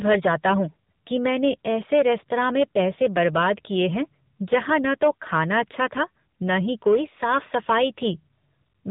भर जाता हूँ कि मैंने ऐसे रेस्तरां में पैसे बर्बाद किए हैं जहाँ न तो खाना अच्छा था न ही कोई साफ़ सफ़ाई थी।